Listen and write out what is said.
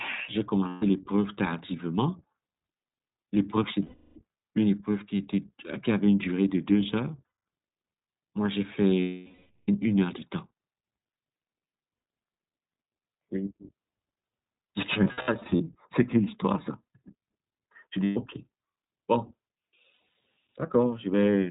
j'ai commencé l'épreuve tardivement. L'épreuve, c'était une épreuve qui était, qui avait une durée de deux heures. Moi, j'ai fait peine une heure de temps. Et je dis, mais ça, c'est, c'est quelle histoire, ça? Je dis, OK, bon, d'accord, je vais,